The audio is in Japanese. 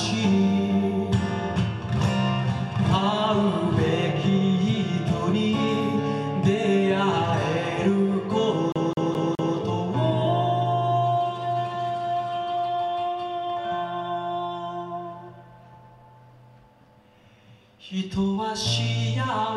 しい会うべき人に出会えることを人は幸